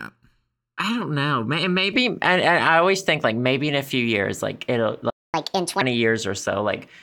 I don't know. Maybe and, I, I always think like maybe in a few years, like it'll like in twenty years or so, like